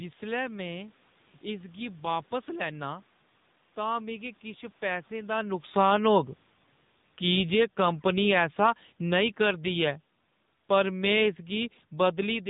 जिसलै में इसगी बापस लैन्नां तां मिगी किश पैसें दा नुकसान होग की जे कंपनी ऐसा नेईं करदी ऐ, पर में इसगी बदली